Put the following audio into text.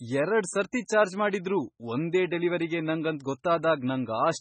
ಎರಡ್ ಸರ್ತಿ ಚಾರ್ಜ್ ಮಾಡಿದ್ರು ಒಂದೇ ಡೆಲಿವರಿಗೆ ನಂಗ್ ಅಂತ್ ಗೊತ್ತಾದಾಗ್ ನಂಗ್